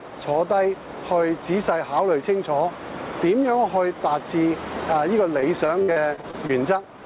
坐低去仔細考慮清楚，點樣去達至啊呢個理想嘅原則，